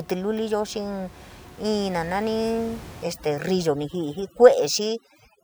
luliyo xii ínn na nani rííyo ni jii in kue’e xii